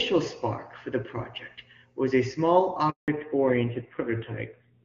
spark for the project was a small object-oriented prototype